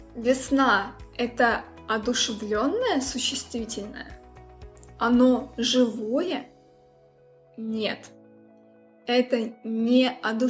Весна — это одушевленное существительное? Оно живое? Нет. Это не